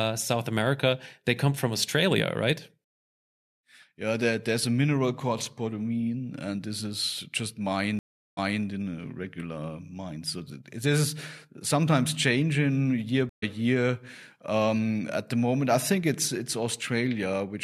uh, South America; they come from Australia, right? Yeah, there, there's a mineral called spodumene, and this is just mined in a regular mine. So this is sometimes changing year year. Um, at the moment, I think it's it's Australia which